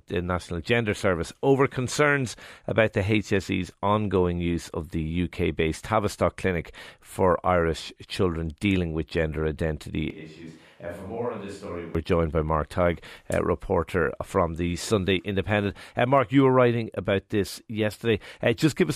uh, National Gender Service over concerns about the HSE's ongoing use of the UK based Tavistock Clinic for Irish children dealing with gender identity issues. Uh, for more on this story, we're joined by Mark Tighe, reporter from the Sunday Independent. Uh, Mark, you were writing about this yesterday. Uh, just give us